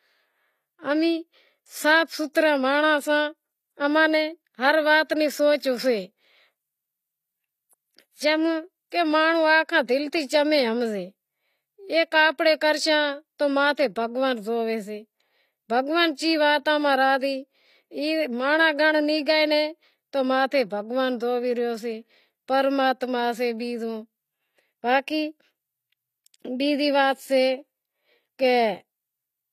امیں صاف ستھرا مانڑاں ساں اماں نیں ہر وات ری سوچ سے ایک آنپڑیں کرشاں تو ماتھے بھگوان زوئےسے، بھگوان کی واتاں ماں راضی ای مانڑاں گنڑ نیں گائیں پنڑ ماتھے بھگواں ماتھے زوئی ریو سے پرماتما سے،